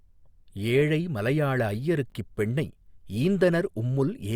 ஏழை மலையாள ஐயருக் கிப்பெண்ணை ஈந்தனர் உம்முல்